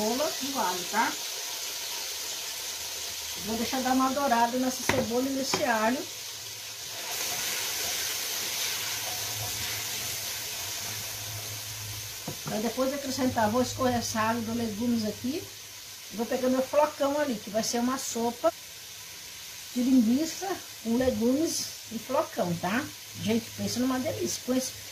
o alho, tá? Vou deixar dar uma dourada nessa cebola e nesse alho. Para depois acrescentar, vou escorrer essa água dos legumes aqui. Vou pegar meu flocão ali, que vai ser uma sopa de linguiça com legumes e flocão, tá? Gente, pensa numa delícia. Esse...